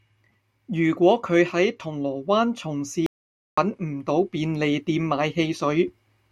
如果佢喺銅鑼灣重士搵唔到便利店買汽水